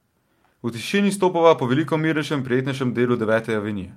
V tišini stopava po veliko mirnejšem in prijetnejšem delu Devete avenije.